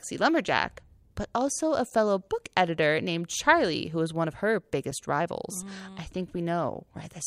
lumberjack, but also a fellow book editor named Charlie, who is one of her biggest rivals. Mm. I think we know where this